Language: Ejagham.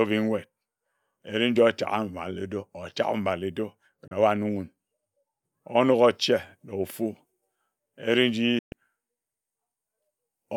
obing nwed, ere nji ochagan mba ludo ochagan mba ludo ken oba nogin onok oche na ofu ere nji